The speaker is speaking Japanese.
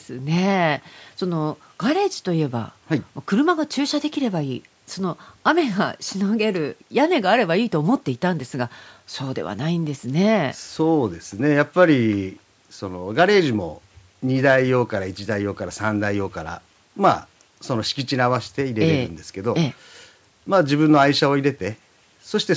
すねそのガレージといえば、はい、車が駐車できればいいその雨がしのげる屋根があればいいと思っていたんですがそうではないんですねそうですねやっぱりそのガレージも2台用から1台用から3台用からまあその敷地に合わせて入れれるんですけど、ええまあ自分の愛車を入れてそして